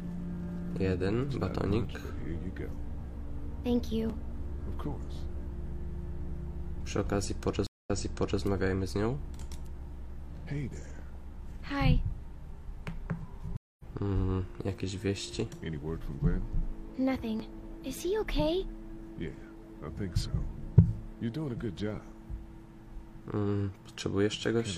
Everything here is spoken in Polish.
Jeden batonik. Thank you. Of course. Przy okazji porozmawiajmy z nią. Hey there. Hi. Mm, jakieś wieści? Any word from Glenn? Nothing. Is he okay? Yeah, I think so. You're doing a good job. Mm, potrzebujesz czegoś?